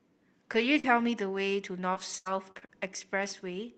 could you tell me the way to North South Expressway